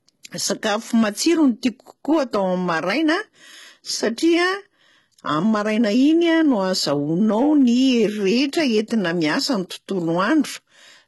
Sakafo matsiro no tiako kokoa atao am'maraina satria am'maraina iny a no ahazahoanao ny hery rehetra entina miasa ny tontolo andro.